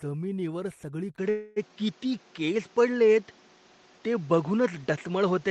जमिनीवर सगळीकडे किती केस पडलेत. ते बघूनच डचमळ होतेय मला.